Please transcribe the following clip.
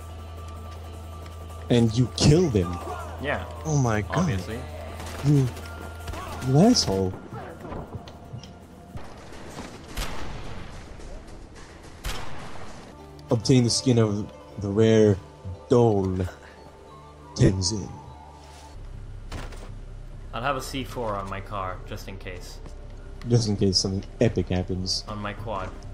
And you killed him. Yeah. Oh my god. Obviously. You, you asshole. Obtain the skin of the rare Dhole Tenzin. I'll have a C4 on my car, just in case. Just in case something epic happens. On my quad.